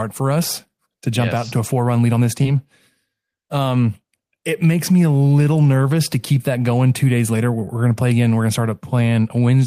for us to jump yes. out to a four run lead on this team. Um, it makes me a little nervous to keep that going two days later. We're, we're going to play again. We're going to start a plan Wednesday